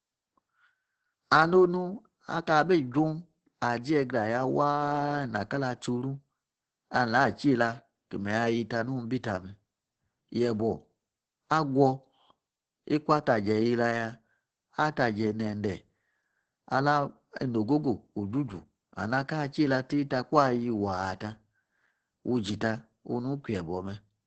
and onu akaa bi juun. onu aziyegra ya. waa. ina ka la'tso ru ala teiyela alimanyi ayi ta nung bi ta me'. yebuo aguor ikua taje yei la ya. alaje ne'nde ali nogogo ojuju and aka aba tei la tei ta. kuu a’ yii waa ta. wuu jiya. onung iku yebuor